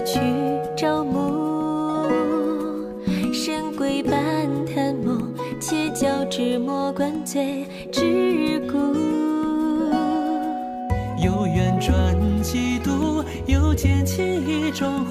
去朝暮。神鬼半谈梦，且教纸莫灌醉桎梏。有缘转几度，又见青衣妆